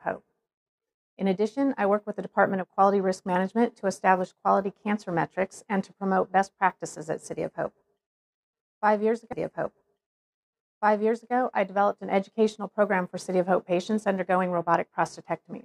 Hope. In addition, I work with the Department of Quality Risk Management to establish quality cancer metrics and to promote best practices at City of Hope. Five years ago, I developed an educational program for City of Hope patients undergoing robotic prostatectomies.